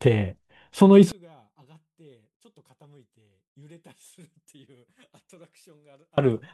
て、その椅子が上がって、ちょっと傾いて揺れたりするっていう アトラクションがある、ある